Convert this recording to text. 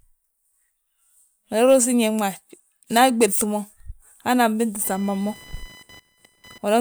uanan rosi ñég ma. Nda a ɓéŧ mo, han anbinti samba mo, unan